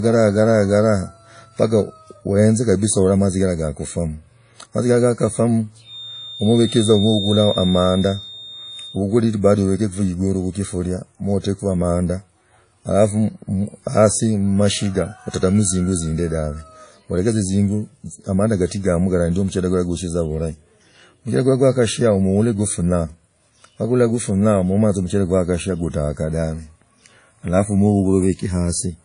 zagalaa gala gala, mbaka oenze kabisa onyole amatzi yako kakufamu matzi gala gakafamu mobake tza obukula amanda obukule liusili baro obeke obeke oiguru mukifuria motaku amanda halafu hasi mmashiya otatamu zingu zindi dabe, oleke tza zingu amanda gatii gamu gala ndio muchele igwo guushi tza bulahi. Omuchare hikwo gwakoshi omuule gofunaa magula gufunaa momanya tza omuchele gwakashia gutakaa dabe halafu.